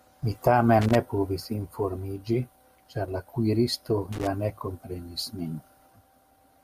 Mi tamen ne povis informiĝi, ĉar la kuiristo ja ne komprenis min.